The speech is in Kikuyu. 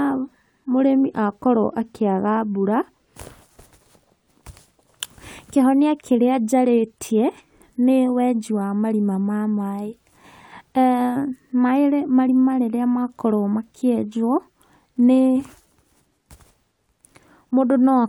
mũrĩmi akorwo akĩaga mbura, kĩhonia kĩrĩa njarĩtie, nĩ wenji wa marima ma maĩ. aah Maĩ, marima rĩrĩa makorwo makĩenjwo, nĩ mũndũ no